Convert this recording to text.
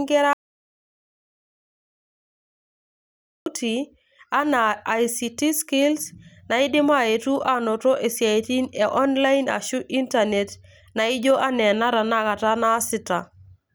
nkera tofauti anaa ict skills naidim aetu anoto isiatin e online ashu internet naijo anaa ena tenakata naasita.